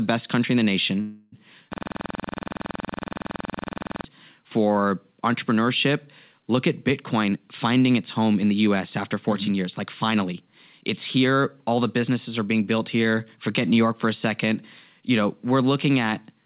best country in the nation. I for entrepreneurship, look at Bitcoin finding its home in the US after mm-hmm. 14 mm-hmm. years. Like, finally, it's here. All the businesses are being built here. Forget New York for a second. You know, we're looking at